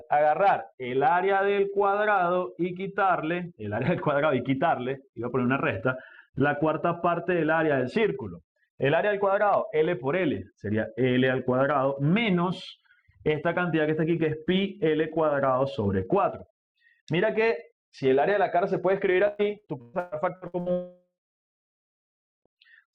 agarrar el área del cuadrado y quitarle, el área del cuadrado y quitarle, iba a poner una resta, la cuarta parte del área del círculo. El área del cuadrado, L por L, sería L al cuadrado, menos esta cantidad que está aquí, que es pi L cuadrado sobre 4. Mira que si el área de la cara se puede escribir así, tú puedes sacar factor común